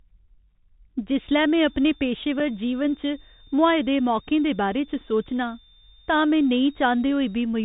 जिसलै में अपने पेशेवर जीवन च मुहाए दे मौकें दे बारे च सोचनां तां में नेईं चांह्दे होई बी